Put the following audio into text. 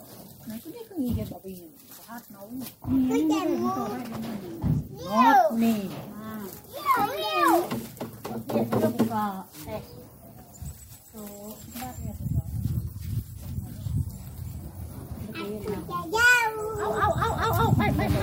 Nó cứ biết có gì cho bà bình. Hát nấu. Cứ chèn mua. Nốt nè Biết lúc gò Đây